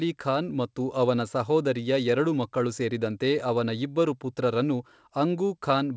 ಖಾನ್ ಮತ್ತು ಅವನ ಸಹೋದರಿಯ ಎರಡು ಮಕ್ಕಳು ಸೇರಿದಂತೆ ಅವನ ಇಬ್ಬರು ಪುತ್ರರನ್ನು ಅಂಗು ಖಾನ್